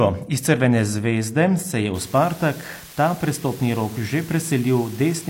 iz Crvene zvezde se je v Spartak ta prestopni rok že preselil desni